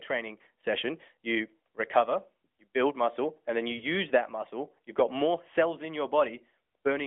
training session, you recover you build muscle and then you use that muscle. You've got more cells in your body burning